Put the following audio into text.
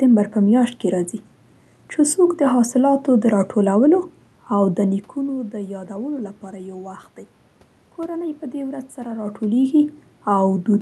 سپتمبر په میاشت کې راځي. چوسوک د حاصلاتو د راټولولو او د نیکونو د یادولو لپاره یو وخت دی. کورنۍ په دې ورځ سره راټولیږي او